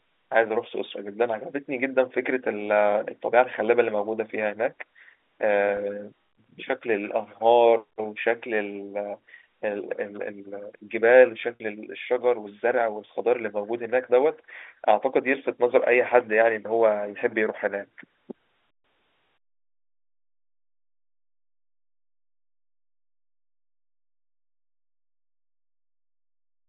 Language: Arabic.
عايز اروح سويسرا جدا عجبتني جدا فكره ال- الطبيعه الخلابه اللي موجوده فيها هناك آه، شكل الأنهار وشكل ال- ال- ال- ال- الجبال وشكل الشجر والزرع والخضار اللي موجود هناك دوت أعتقد يلفت نظر أي حد يعني إن هو يحب يروح هناك